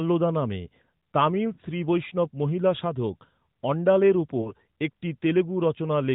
নামে, তামিল শ্রী বৈষ্ণব মহিলা সাধক অণ্ডালের উপর একটি তেলুগু রচনা